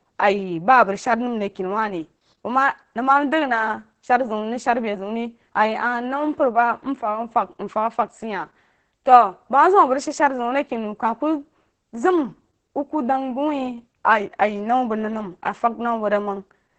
a ye ba abəng rig sed məma a ri keni wah rí bəng ma nəng ma dəng na ser zeun ma rig sad na be zeun rí ayi ahh nəm mpər ba mfəng a fəng se hah to bəng ma zem a bəng rig sedser zeun a ri keni wuh ri keni wuh kah ku zam wuh ku dəng bəng wah a aye nama bəng nəm a fəng mama bəng rig məng